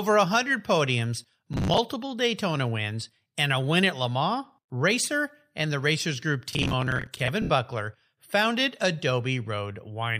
over 100 podiums, multiple Daytona wins, and a win at Le Mans? Racer and the Racers Group team owner Kevin Buckler founded Adobe Road Winery.